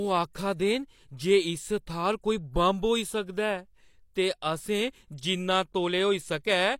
ओह् आखा दे न जे इस थाह्‌र कोई बम होई सकदा ऐ ते असें जिन्ना तौले होई सकै